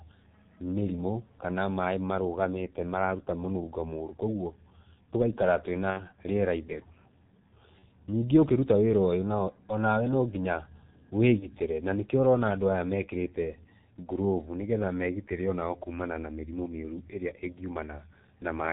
mĩrimũ kana maaĩ marũgamĩte mararuta mũnungo mũru. Kwoguo, tũgaikara twĩna rĩera itheru. Nyingĩ ũkĩruta wĩra ũyũ, o nawe no nginya wĩgitĩre na nĩkĩo ũrona andũ aya mekĩrĩte glove nĩgetha megitĩre o nao kuumana na mĩrimũ mĩũru ĩrĩa ĩngiumana na maaĩ